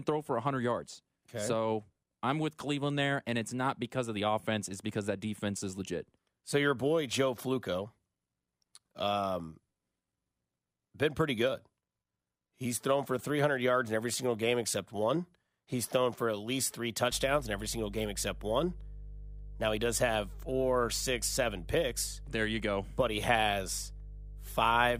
throw for 100 yards. Okay. So I'm with Cleveland there, and it's not because of the offense; it's because that defense is legit. So your boy Joe Fluco, um, been pretty good. He's thrown for 300 yards in every single game except one. He's thrown for at least three touchdowns in every single game except one. Now he does have four, six, seven picks. There you go. But he has five,